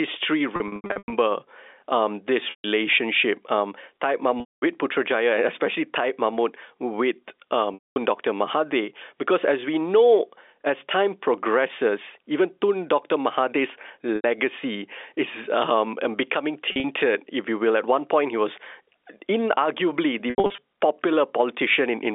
history remember um, this relationship, um, Taib Mahmud with Putrajaya, especially Taib Mahmud with um, Tun Dr. Mahathir? Because as we know, as time progresses, even Tun Dr. Mahathir's legacy is um, becoming tainted, if you will. At one point, he was inarguably the most popular politician in, in